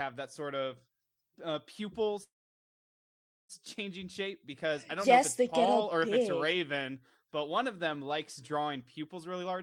have that sort of uh, pupils changing shape because I don't yes, know if it's Paul or big. if it's Raven, but one of them likes drawing pupils really large.